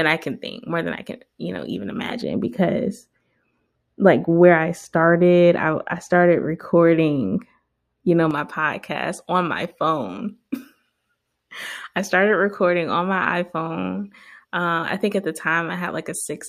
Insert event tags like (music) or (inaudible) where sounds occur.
i can think more than i can you know even imagine because like where I started. I, I started recording, you know, my podcast on my phone. (laughs) I started recording on my iPhone. Uh, I think at the time I had like a